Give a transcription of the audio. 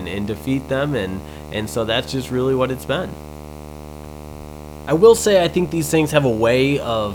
and defeat them and and so that's just really what it's been i will say i think these things have a way of